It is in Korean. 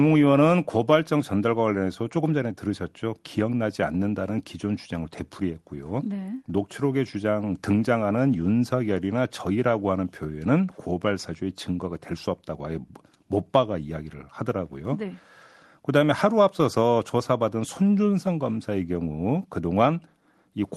김웅 의원은 고발장 전달과 관련해서 조금 전에 들으셨죠. 기억나지 않는다는 기존 주장을 되풀이했고요. 네. 녹취록의 주장 등장하는 윤석열이나 저희라고 하는 표현은 고발 사주의 증거가 될 수 없다고 아예 못 박아 이야기를 하더라고요. 네. 그다음에 하루 앞서서 조사받은 손준성 검사의 경우 그동안 이